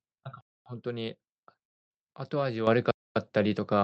なんか本当に後味悪かったりとか、